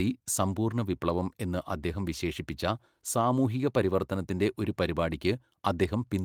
'സമ്പൂർണ്ണ വിപ്ലവം' എന്ന് അദ്ദേഹം വിശേഷിപ്പിച്ച സാമൂഹിക പരിവർത്തനത്തിന്റെ ഒരു പരിപാടിക്ക് അദ്ദേഹം